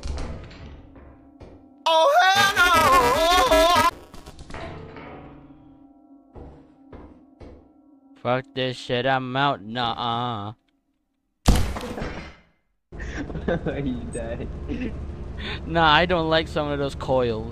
hell no! Fuck this shit, I'm out, nah. -uh. you died. nah, I don't like some of those coils.